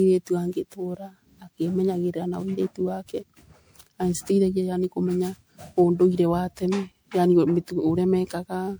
mũirĩtu angĩtũra akĩmenyagĩrĩra na ũirĩtu wake. Na nĩ citeithagĩrĩria yani kũmenya ũndũire wa tene yani ũrĩa mekaga